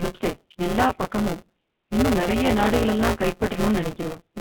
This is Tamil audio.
அனுப்பிச்சு எல்லா பக்கமும் இன்னும் நிறைய நாடுகளெல்லாம் கைப்பற்றணும்னு நினைக்கிறோம்